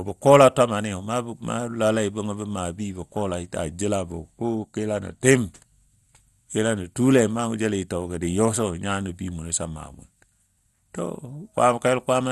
bə kɔla twamaniyo na lala bangɔ bə maa bɨ ja jəlabɔ ko kilano tɨm, kilanɔ tule maa wo jəli gə jə yɔ sɔ nya nə bɨ munɔ sa maa mun. To kel kwaamayo